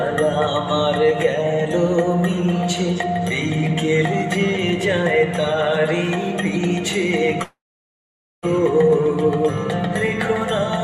আমার গেল মিছে বিকেল যে যায় তারি পিছে গো